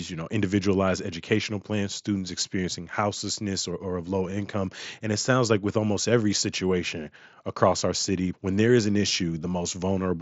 you know, individualized educational plans, students experiencing houselessness or, or of low income. And it sounds like with almost every situation across our city, when there is an issue, the most vulnerable